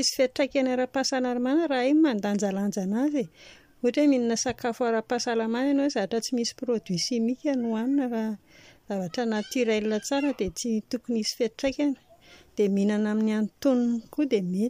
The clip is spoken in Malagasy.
hisy fiantraikany ara-pahasalamana raha hay ny mandanjalanja an'azy e, ohatra hoe mihinana sakafo ara-pahasalamana ianao, tsisy produit chimique no hohanina fa zavatra naturel tsara dia tsy tokony hisy fiantraikany, dia mihinana amin'ny antonony koa dia mety